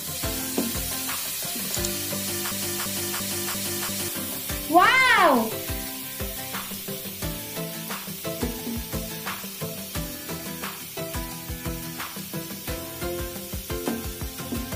Wow!